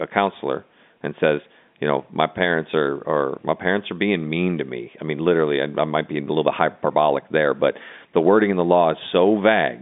a, a counselor and says, you know, my parents are, are my parents are being mean to me. I mean, literally, I, I, might be a little bit hyperbolic there, but the wording in the law is so vague.